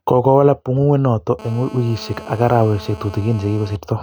Kokowalak pung'ung'wet notok eng' wikishek ak arawek tutikin chekokosirto